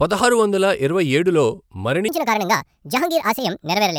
పదహారు వందల ఇరవై ఏడులో మరణించిన కారణంగా జహంగీర్ ఆశయం నెరవేరలేదు.